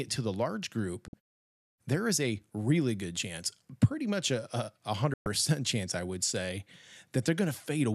it to the large group, there is a really good chance, pretty much a, a 100% chance, I would say, that they're going to fade